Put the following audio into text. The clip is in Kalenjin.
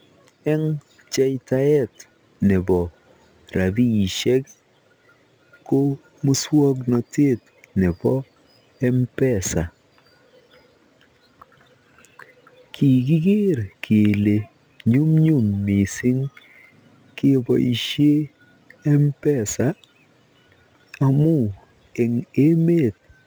eng pchetaet nebo rapisiek koo muswoknatet nebo Mpesa kikiker kele nyumnyum missing keboisien mpesa amuu eng emet